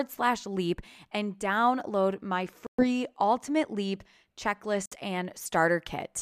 slash leap and download my free ultimate leap checklist and starter kit.